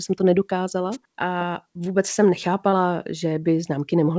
jsem to nedokázala a vůbec jsem nechápala, že by známky nemohly